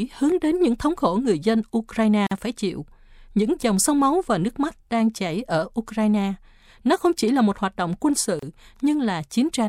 hướng đến những thống khổ người dân Ukraine phải chịu, những dòng sông máu và nước mắt đang chảy ở Ukraine. Nó không chỉ là một hoạt động quân sự, nhưng là chiến tranh,